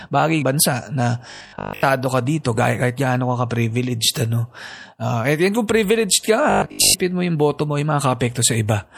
bahagi bansa na apektado ka dito kahit, kahit gaano ka ka-privileged. Ano. Uh, ah, at yan kung privileged ka at isipin mo yung boto mo yung makaka sa iba.